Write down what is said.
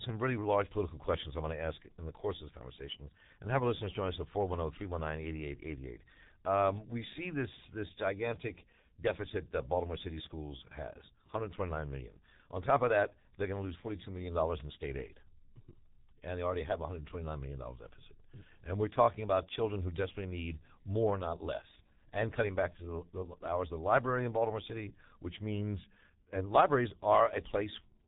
some really large political questions I'm going to ask in the course of this conversation, and have our listeners join us at 410-319-8888. Um, we see this this gigantic deficit that Baltimore City Schools has, 129 million. On top of that, they're going to lose 42 million dollars in state aid and they already have $129 million deficit. And we're talking about children who desperately need more, not less, and cutting back to the, the hours of the library in Baltimore City, which means, and libraries are a place